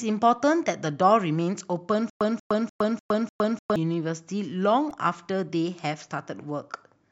important that the door remains open university long after they have started work